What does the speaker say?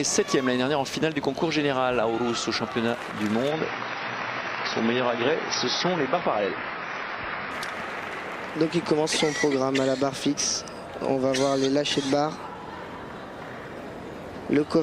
7 l'année dernière en finale du concours général à Aarhus au championnat du monde. Son meilleur agrès, ce sont les barres parallèles. Donc il commence son programme à la barre fixe. On va voir les lâchers de barre. Le